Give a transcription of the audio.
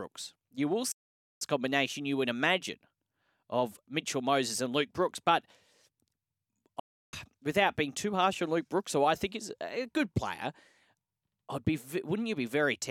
Brooks, you will see combination, you would imagine, of Mitchell Moses and Luke Brooks. But without being too harsh on Luke Brooks, who I think is a good player, I'd be wouldn't you be very